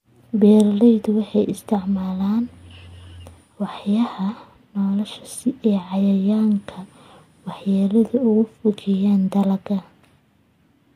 Beeraleydu waxay isticmaalaan walxaha noolaha si ay cayayaanka waxyeellada leh uga fogeeyaan dalagga.